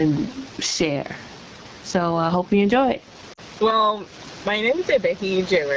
can share. So I hope you enjoy it. Well, my name is Ebehi Ijewere.